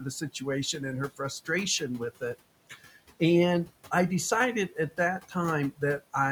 the situation and her frustration with it. And I decided at that time that I